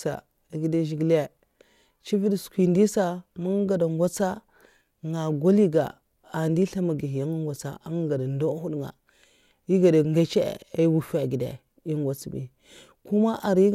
sa a'gèd zhigilè sa chivèd swki ndi sa man egeda ngwots'nga golahiga an ndè nzlèmagihi'ya anga ngwotsa anga gada ndo an nhwud nga eh gada ngècha'a ai nwuffè gèda èh ngots kuma arai